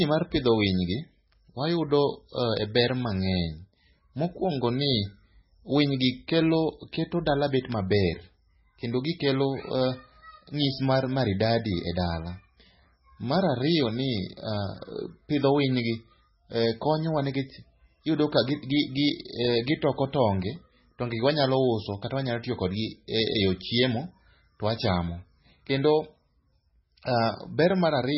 mar pidho winy gi wayudo e ber mang'eny ,mokuongo en ni winy gi keto dala bet maber, kendo gikelo nyis mar maridadi e dala ,mar ariyo pidho winy gi konyo wa nikech iyudo ka gitoko tonge, onge go wanyalo uso kata wanyalo tiyo go e chiemo to wachamo ,kendo ber mar ariyo